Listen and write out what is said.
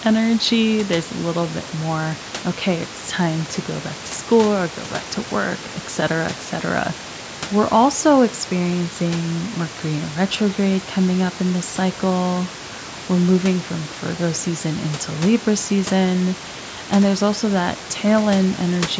energy there's a little bit more okay it's time to go back to school or go back to work etc etc we're also experiencing mercury in retrograde coming up in this cycle we're moving from Virgo season into Libra season. And there's also that tail end energy